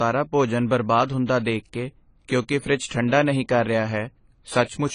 ਸਾਰਾ ਭੋਜਨ ਬਰਬਾਦ ਹੁੰਦਾ ਦੇਖ ਕੇ ਕਿਉਂਕਿ ਫਰਿੱਜ ਠੰਢਾ ਨਹੀਂ ਕਰ ਰਿਹਾ ਹੈ, ਸੱਚਮੁੱਚ